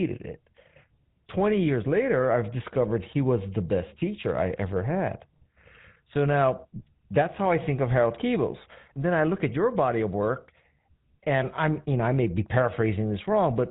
it. 20 years later, I've discovered he was the best teacher I ever had. So now that's how I think of Harold Keables. And then I look at your body of work, and I'm, you know, I may be paraphrasing this wrong, but